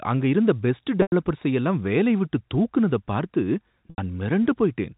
அங்க இருந்த பெஸ்ட் டெவலப்பர்ஸை எல்லாம் வேலைய விட்டு தூக்குனத பார்த்து நான் மிரண்டு போயிட்டேன்.